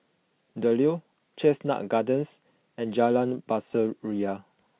the Leo Chestnut Gardens and Jalan Pasir Ria